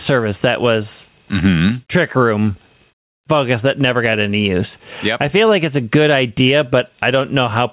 service that was mm-hmm. trick room focus that never got any use? Yep. I feel like it's a good idea, but I don't know how